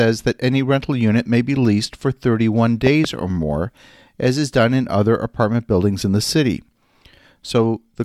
says that any rental unit may be leased for 31 days or more, as is done in other apartment buildings in the city. So, the